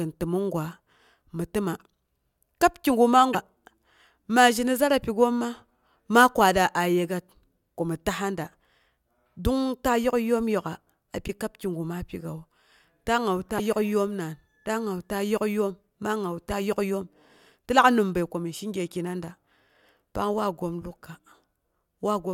təmong gwa mi təmai kab kigu ma gwa, ma zhi ni zarafi gooma gwa, ma kwatra ayegat ko mi tahada don ta yokyii yoom yok'a a pyi kab kigu ma pigawu, ta ngawu ta yok yiiyoom nan, ta ngawu ta you yiiyoom, ma ngau ta yok yiiyoom, tilak nimbəi ko mi she gyekinaida pang waa goom luka. Waagoom